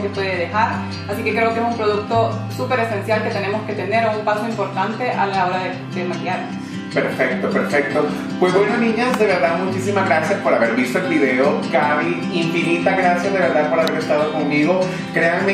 que puede dejar. Así que creo que es un producto súper esencial que tenemos que tener o un paso importante a la hora de, de Perfecto, perfecto. Pues bueno, niñas, de verdad, muchísimas gracias por haber visto el video. Gaby, infinita gracias de verdad por haber estado conmigo. Créanme